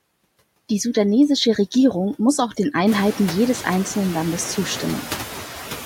Die sudanesische Regierung muss auch den Einheiten jedes einzelnen Landes zustimmen.